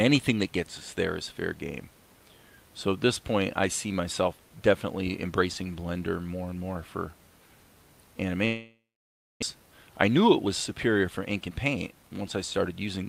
anything that gets us there is fair game. So at this point, I see myself definitely embracing Blender more and more for animation I knew it was superior for ink and paint once I started using